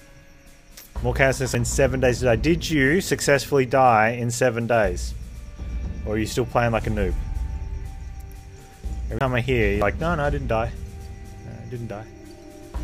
More cancer something in seven days today. Did you successfully die in seven days? Or are you still playing like a noob? Every time I hear, you're like, no, no, I didn't die. I didn't die.